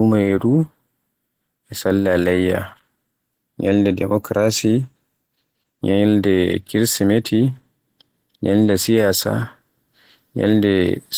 sumayeru e Sallah layya. Ñyalde demokarasi, ñyalde kirsimati, ñyalde siyaasa, ñyalde